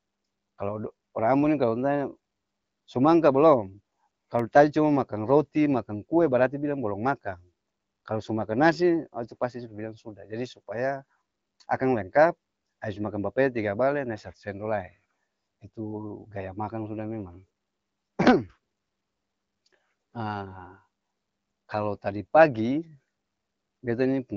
kalo orang ambon ni kalo dong tanya su makang ka balong? Kalo tanya cuma makang roti, makang kue, barati bilang balong makang, kalo su makang nasi, o' itu pasti su bilang suda jadi supaya akang lengkap, abis makang papeda tiga bale nae satu sendo lai, itu gaya makang suda memang kalo tadi pagi, beta ni pung